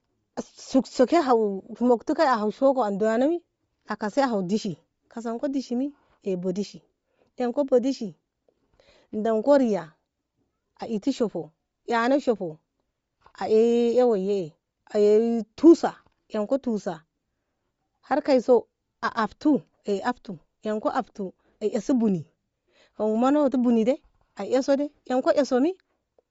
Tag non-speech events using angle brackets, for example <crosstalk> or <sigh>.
shokshike ham muktiko hau shakum danamu akasi hau dishi kasanko dishi mi ey budishi danko riya a iti shahu ey no shahu a ey yene ye hu ey <hesitation> tusa enko tusa har ka iso a aftu aeka aftu ka esi buni manoti buni de eso de enko eso bi